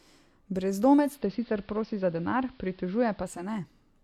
Brezdomec te sicer prosi za denar, pritožuje pa se ne.